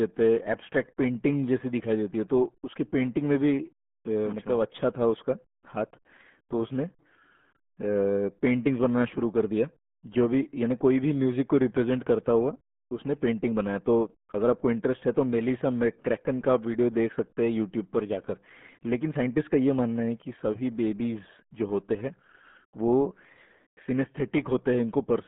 देते हैं abstract painting जैसी दिखाई देती है तो उसके पेंटिंग में भी आ, अच्छा। मतलब अच्छा था उसका हाथ तो उसने पेंटिंग्स बनाना शुरू कर दिया जो भी यानी कोई भी म्यूज़िक को रिप्रेजेंट करता हुआ उसने पेंटिंग बनाया तो अगर आपको इंटरेस्ट है तो मेलिसा क्रैकन का वीडियो देख सकते हैं यूट्यूब पर जाकर लेकिन साइंटिस्ट का ये मानना है कि सभी बेबीज़ जो होते हैं वो सिनेस्थेटिक होते हैं इनको